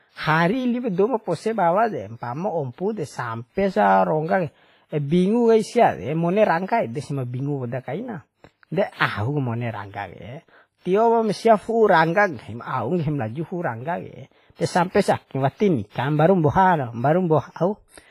hari lipu doum pose bawa de mpama ompu de sampesa riongga kai bingu kai ebingu kai sia re mone rangga ede sih ma bingu poda kaina de au ku mone rangga ke tiopom sia fu'u rangga nggahim au nggahim laju fu'u rangga ke de sampes ake wati nikam mbaru mboha lo mbaru mboha au